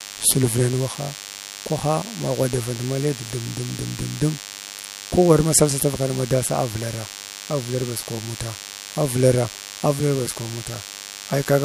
silvnan waha kwaha ma ghwadvant ma lea thim dum dum dum ku war ma sirsig davakar madasi avulara avukar baʒa kwaɓa mota avukra avukar baʒ kwaɓa mutz a kaga